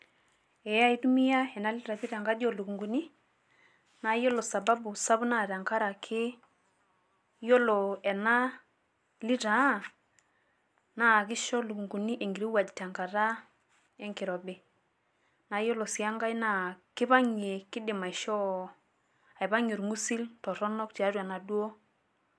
ee aitumia ena litaa pii tenkaji oolukuni. naa ore sababu naa tenkaraki, iyiolo ena litaa, naa kish ilukunkuni enkirowuaj te nkata oloirobi. naa iyiolo sii enkae kipang'ie kidim aishoo, aipagie orng'usil tiatua enaduoo